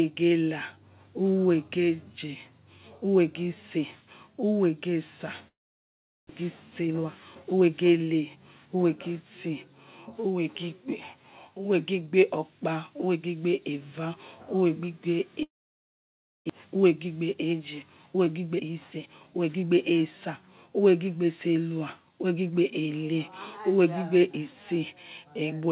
uweghe-ehra, uweghe-echie, uweghe-ese, uweghe-esa, uweghe-sehlua, uweghe-eye, uweghe-lchici, uweghe-igbe, uweghe! Igbe-okpa, uweghe! Igbe-eva, uweghe 'igbe-echra, uweghe ' igbe- echie, uweghe 'igbe-ese, uweghe ' igbe-esa, uweghe ' igbe-sehlua. Uwege ' igbe-ele, uwege ' igbe-lchiri, aigbo